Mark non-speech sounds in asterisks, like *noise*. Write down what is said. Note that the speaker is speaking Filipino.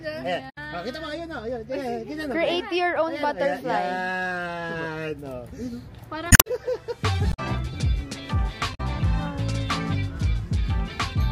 Ayan. Ah, kita mo, ayan o. Oh, create your own butterfly. Ayan. Oh. Parang *laughs*